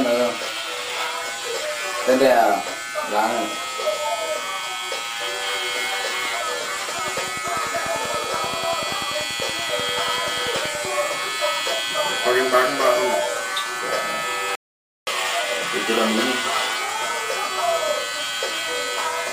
dernede. Den der lange. Fucking bakken bare nu. Det er det, der er meningen.